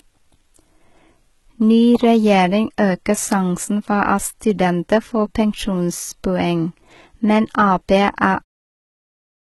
Ny regjering øker sjansen for at studenter får pensjonspoeng, men Ap er avventende.